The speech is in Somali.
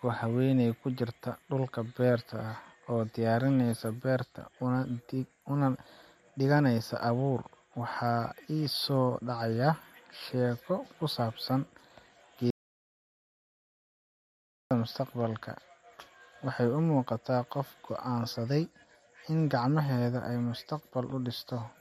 haweeney ku jirta dhulka beerta ah oo diyaarinaysa beerta una dhiganeysa abuur, waxaa i soo dhacaya sheeko ku saabsan mustaqbalka. Waxay u muuqataa qof go’aansaday in gacmaheeda ay mustaqbal u dhisto